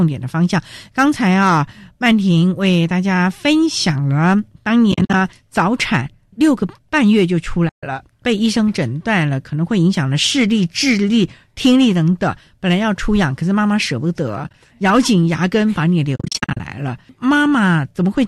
点的方向。刚才啊，曼婷为大家分享了当年呢早产六个半月就出来了。被医生诊断了，可能会影响了视力、智力、听力等等。本来要出养，可是妈妈舍不得。咬紧牙根把你留下来了，妈妈怎么会